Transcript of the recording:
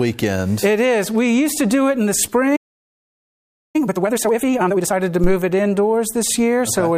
weekend. It is. We used to do it in the spring, but the weather's so iffy um, that we decided to move it indoors this year. Okay. So